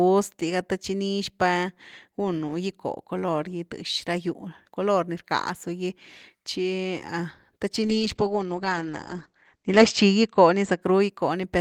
gust liga the tchi nix pa, gunu gicko color gy tëx ra gyw color ni rcazu gi, tchi the tchi nix pa gunu gan nicla xii gicko ni zackru gicko ni per